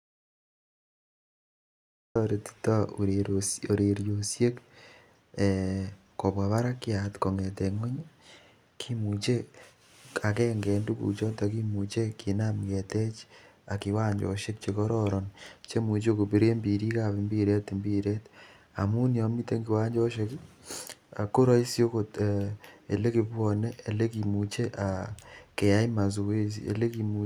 Olekitoretititoi urerioshek kopwa parakyat kong'eten ng'weny komuchei akenge eng' tukuchuton kimuchei kinam ketech kiwanjoshek chekororon cheimuchen kopire pirik ap mpiret mpireshek amun yomiten kiwanjoshek koroisi olekipwone olekimuchei keyai mazoezi olekimuchei